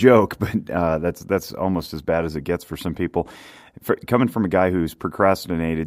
joke, but uh, that's that's almost as bad as it gets for some people. For, coming from a guy who's procrastinated